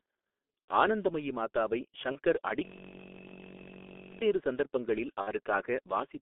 ஆனந்தமயி மாதாவை சங்கர் அடிக்கடி பல்வேறு சந்தர்ப்பங்களில் அவருக்காக வாசித்தும்